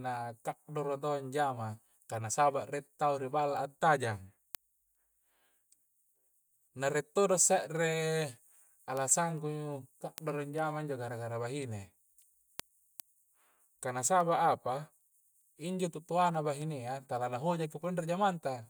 na ka'doro taua anjama kah saba rie tau riballa attajang. na rie todo se're alasangku ka'doro anjama injo gara-gara bahine kah nasaba apa injo to toana bahine ya tala hoja ki punna rie jamangta